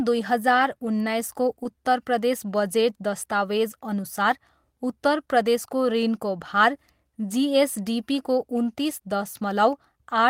दुई हजार उन्नाइसको उत्तर प्रदेश बजेट दस्तावेजअनुसार उत्तर प्रदेशको ऋणको भार जिएसडिपीको उन्तिस दशमलव